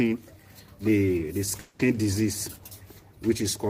the the skin disease which is